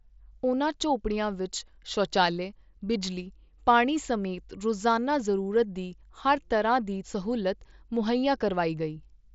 ਉਨ੍ਹਾਂ ਝੌਂਪੜੀਆਂ ਵਿੱਚ ਸ਼ੌਚਾਲਿਆ, ਬਿਜਲੀ, ਪਾਣੀ ਸਮੇਤ ਰੋਜ਼ਾਨਾ ਜ਼ਰੂਰਤ ਦੀ ਹਰ ਤਰ੍ਹਾਂ ਦੀ ਸਹੂਲਤ ਮੁਹੱਈਆ ਕਰਵਾਈ ਗਈ।